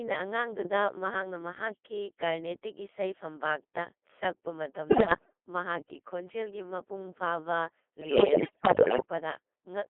ꯑꯩꯅ ꯑꯉꯥꯡꯗꯨꯗ ꯃꯍꯥꯛꯅ ꯃꯍꯥꯛꯀꯤ ꯀꯔꯅꯦꯇꯤꯛ ꯏꯁꯩ ꯐꯝꯄꯥꯛꯇ ꯁꯛꯄ ꯃꯇꯝꯗ ꯃꯍꯥꯛꯀꯤ ꯈꯣꯟꯖꯦꯜꯒꯤ ꯃꯄꯨꯡ ꯐꯥꯕ ꯔꯦꯟꯖ ꯊꯥꯗꯣꯔꯛꯄꯗ ꯉꯛꯅ